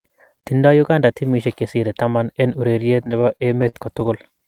Tindoi Uganda timishek chesire taman en ureryeet nepo emeet kotugul